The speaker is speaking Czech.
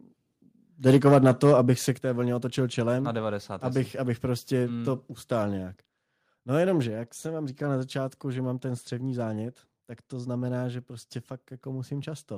dedikovat na to, abych se k té vlně otočil čelem. Na 90. Abych, abych prostě mm. to ustál nějak. No jenomže, jak jsem vám říkal na začátku, že mám ten střevní zánět, tak to znamená, že prostě fakt jako musím často.